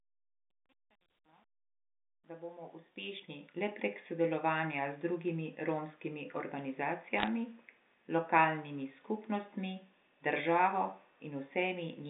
Prepričani smo, da bomo uspešni le prek sodelovanja z drugimi romskimi organizacijami, lokalnimi skupnostmi, državo in vsemi